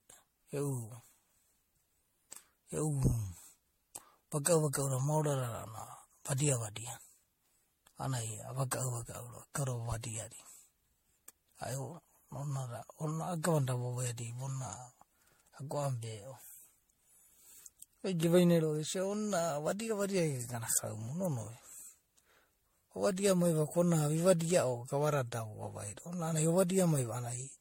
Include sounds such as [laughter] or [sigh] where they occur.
[hesitation] e’u vagau da maora dada a’anana vadia vadia a’anana ai avagau vagau roa’va, kauda vava dia da ona a’a gava na da vovavaia diba ona agomu veo, gevainai roa’va gesia roa’va ona vadia vadia gaga na kaumuna, ono ve, ova diam ai va ko ona vivadia o gava dada dada da vo vavaida, ona ai ova diam ai a’anana